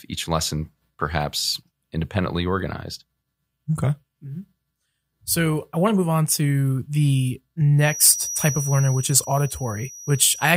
each lesson perhaps independently organized okay mm-hmm. so i want to move on to the next type of learner which is auditory which i